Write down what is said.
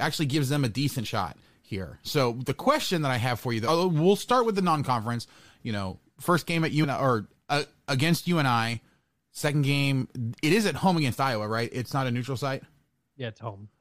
actually gives them a decent shot here. So the question that I have for you, though, we'll start with the non-conference. You know, first game at UN or uh, against you and I. Second game, it is at home against Iowa, right? It's not a neutral site. Yeah, it's home.